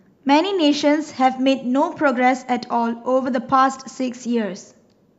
many nations have made no progress at all over the past six years